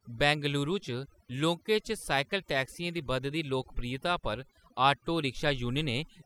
बैंगलुरू च लोकें च साइकल टैक्सियें दी बधदी लोकप्रियता पर आटो-रिक्शा यूनियनें